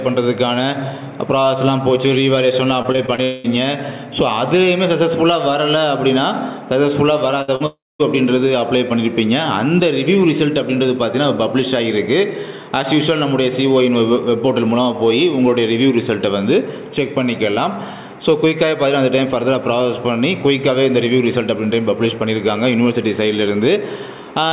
பண்ணுறதுக்கான ப்ராசஸ்லாம் போச்சு ரீவேல்யூஷன்லாம் அப்ளை பண்ணியிருந்தீங்க ஸோ அதுலேயுமே சக்ஸஸ்ஃபுல்லாக வரலை அப்படின்னா சக்ஸஸ்ஃபுல்லாக வராதவங்க அப்படின்றது அப்ளை பண்ணியிருப்பீங்க அந்த ரிவ்யூ ரிசல்ட் அப்படின்றது பார்த்தீங்கன்னா பப்ளிஷ் ஆகியிருக்கு ஆஸ் யூஸ்வல் நம்முடைய சிஓஇன் வெப் போர்ட்டல் மூலமாக போய் உங்களுடைய ரிவ்யூ ரிசல்ட்டை வந்து செக் பண்ணிக்கலாம் ஸோ குயிக்காகவே பார்த்தீங்கன்னா அந்த டைம் ஃபர்தராக ப்ராசஸ் பண்ணி குயிக்காகவே இந்த ரிவ்யூ ரிசல்ட் அப்படின்ற பப்ளிஷ் பண்ணியிருக்காங்க யூனிவர்சிட்டி சைட்லேருந்து